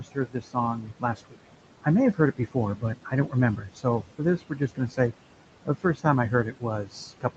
heard this song last week. I may have heard it before, but I don't remember. So for this, we're just going to say the first time I heard it was a couple days